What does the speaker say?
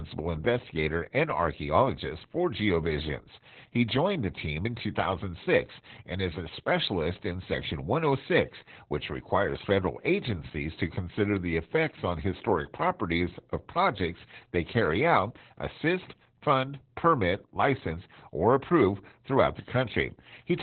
principal investigator and archaeologist for GeoVisions. He joined the team in 2006 and is a specialist in Section 106, which requires federal agencies to consider the effects on historic properties of projects they carry out, assist, fund, permit, license, or approve throughout the country. He